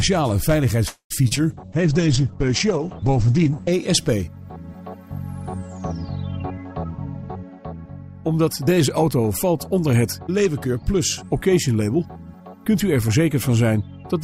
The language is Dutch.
speciale veiligheidsfeature heeft deze Peugeot bovendien ESP. Omdat deze auto valt onder het Levenkeur Plus Occasion Label, kunt u er verzekerd van zijn dat